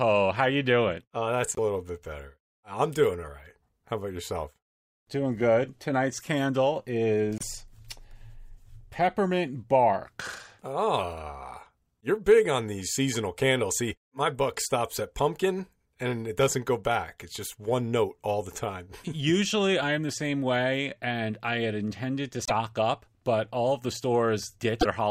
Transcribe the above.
ho. How you doing? Oh, that's little bit better. I'm doing all right. How about yourself? Doing good. Tonight's candle is peppermint bark. Ah. You're big on these seasonal candles. See, my buck stops at pumpkin and it doesn't go back. It's just one note all the time. Usually I am the same way and I had intended to stock up, but all of the stores ditched their